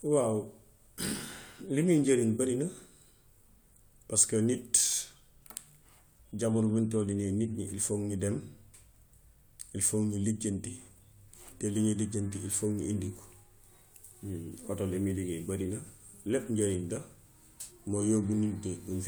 Waaw li miy jariñ barina paska nit, jamano biñ tollu nii ñi il faut ñu dem, il faut ñu lijjanti, te li ñuy lijjanti il faut ñu indi ko. Oto la muy liggéey barina lépp njariñ la; mooy yóbbu nit ñi buñ